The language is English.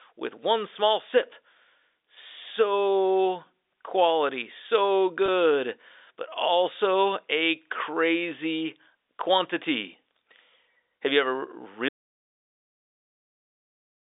with one small sip. So quality, so good but also a crazy quantity. Have you ever really